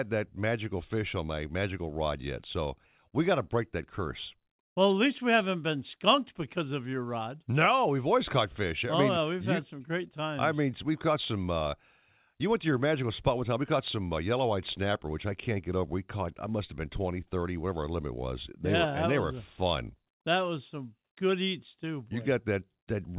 had that magical fish on my magical rod yet. So we got to break that curse. Well, at least we haven't been skunked because of your rod. No, we've always caught fish. I oh, mean, no, we've you, had some great times. I mean, we've caught some. Uh, you went to your magical spot one time. We caught some uh, yellow-eyed snapper, which I can't get over. We caught, I must have been 20, 30, whatever our limit was. They yeah, were, and they were a, fun. That was some good eats, too. Boy. You got that, that